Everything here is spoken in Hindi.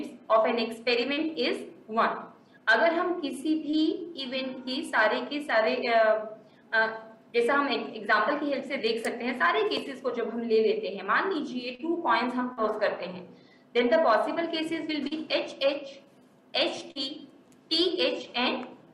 of an experiment is 1 अगर हम किसी भी इवेंट की सारे के सारे uh, uh, जैसा हम एग्जाम्पल की हेल्प से देख सकते हैं सारे केसेस को जब हम ले लेते हैं मान लीजिए टू कॉइन्स हम टॉस करते हैं then the possible cases will be H H H T T H and